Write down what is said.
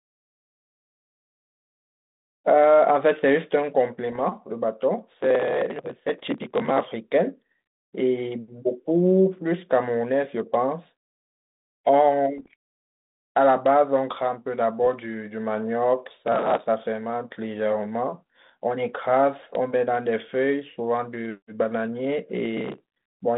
Euh, en fait, c'est juste un complément, le bâton. C'est une recette typiquement africaine et beaucoup plus camerounaise, je pense. On, à la base, on crame peu d'abord du, du manioc, ça, ça fermente légèrement. On écrase, on met dans des feuilles, souvent du, du bananier et bon,